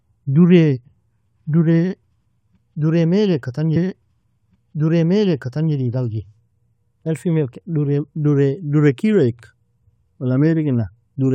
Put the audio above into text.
Dure dure dure mail ek tagniri ka algi, Elfim mail ka dure dure dure kilo ek, Ola mail igina dure